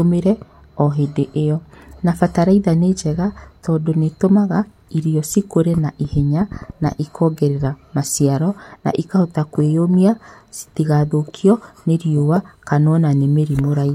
tũmĩre o hĩndĩ ĩyo, na bataraitha nĩ njega tondũ nĩ ĩtũmaga irio cikũre na ihenya na ikongerera maciaro na ikahota kwĩyũmia citigathũkio nĩ riũa kana ona nĩ mĩrimũ